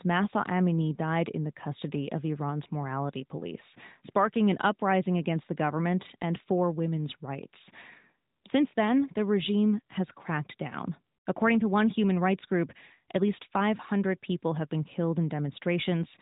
Mahsa Amini died in the custody of Iran's morality police, sparking an uprising against the government and for women's rights. Since then, the regime has cracked down, According to one human rights group, at least 500 people have been killed in demonstrations.